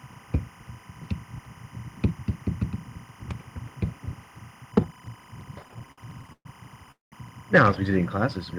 Now, as we did in class, it's very